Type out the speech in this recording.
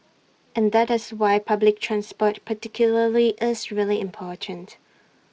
and that is why public train support particularly is really important